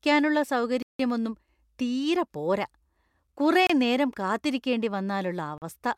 ഇരിക്കാനുള്ള സൗകര്യം ഒന്നും തീരെ പോര; കുറേ നേരം കാത്തിരിക്കേണ്ടി വന്നാലുള്ള അവസ്ഥ